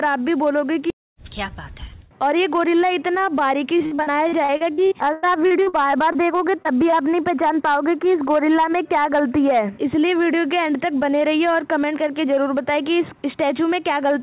आप भी बोलोगे कि क्या बात है और ये गोरिल्ला इतना बारीकी से बनाया जाएगा कि अगर आप वीडियो बार बार देखोगे तब भी आप नहीं पहचान पाओगे कि इस गोरिल्ला में क्या गलती है इसलिए वीडियो के एंड तक बने रहिए और कमेंट करके जरूर बताएं कि इस स्टैचू में क्या गलती